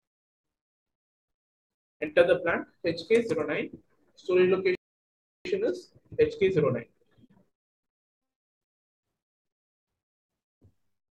Enter the plant HK09. Storage location is HK09.